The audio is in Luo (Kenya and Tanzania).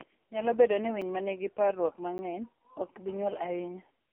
Nyalo bedo ni winy ma nigi parruok mang'eny, ok bi nyuol ahinya.